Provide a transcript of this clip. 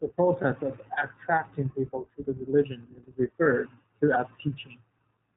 The process of attracting people to the religion is referred to as teaching.